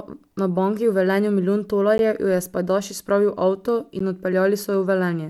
na banki v Velenju milijon tolarjev, jo je s pajdaši spravil v avto in odpeljali so jo v Velenje.